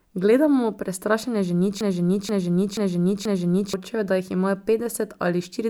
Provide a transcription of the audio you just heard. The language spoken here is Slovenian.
Gledamo prestrašene ženičke, sporočajo, da jih imajo petdeset, ali